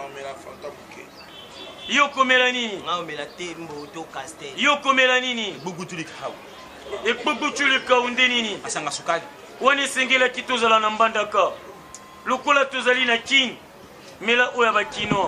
yo okomela nini nga omela te mboto castel yo okomela nini ebugutulikaw ebugutulikaw nde nini asanga sukali wana esengelaki tozala na mbandaka lokola tozali na kin mela oyo ya bakino